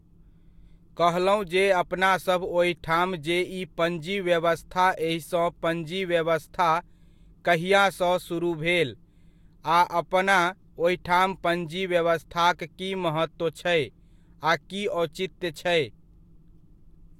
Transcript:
कहलहुँ जे अपनासभ ओहिठाम जे ई पञ्जी व्यवस्था एहिसँ पञ्जी व्यवस्था कहिआसँ सुरुह भेल आ अपना ओहिठाम पञ्जी व्यवस्थाक की महत्त्व छै आ की औचित्य छै?